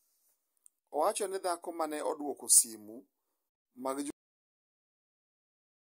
‘Owacho ni dhako ma ne dwoko simu mag